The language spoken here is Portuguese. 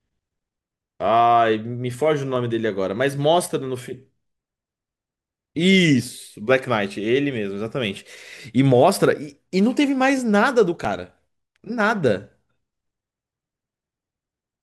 Ai, me foge o nome dele agora, mas mostra no filme. Isso, Black Knight, ele mesmo, exatamente. E mostra, e, e não teve mais nada do cara. Nada.